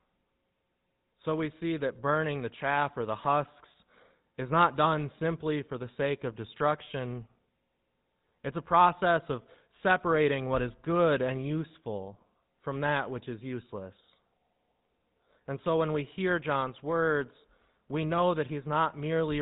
So we see that burning the chaff or the husks is not done simply for the sake of destruction. It's a process of separating what is good and useful from that which is useless. And so when we hear John's words, we know that he's not merely